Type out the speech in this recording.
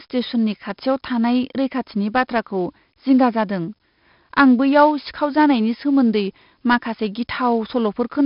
स्टेशननि खाथियाव थानाय रैखाथिनि बाथ्राखौ जिंगा जादों, आं बैयाव सिखाव जानायनि सोमोन्दै माखासे गिथाव सल'फोर